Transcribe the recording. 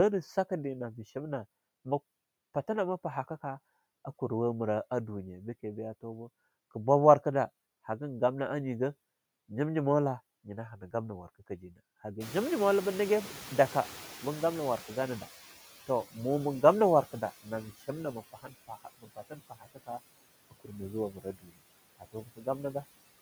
na saki dah nam shimna mah patinama pahakk ka a kuruwa mira ah dunye beke ba a tubu ke bwab war keda hagin gamna a nyi gah, nyimnyimola nyinah hana gamna warka ka jina. Haga nyimnyimola ba nigi daka bin gamna warka ganadah toh muma gamna warka da nam shimna ma pahan paha ma patin pahakaka a kurmazuwa mira dunye. A tubika gamnaga